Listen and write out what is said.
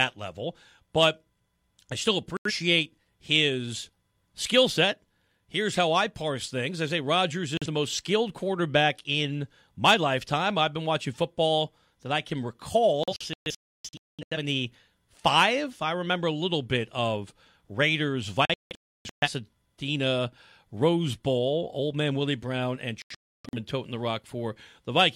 that level, but I still appreciate his skill set Here's how I parse things. I say Rodgers is the most skilled quarterback in my lifetime. I've been watching football that I can recall since 1975. I remember a little bit of Raiders, Vikings from the Pasadena Rose Bowl, Old Man Willie Brown, and Chuck Foreman toting the rock for the Vikings.